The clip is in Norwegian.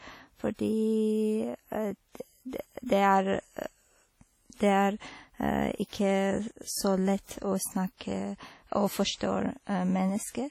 Fordi det det det er det er ikke s så lett å snakke og forstår mennesker.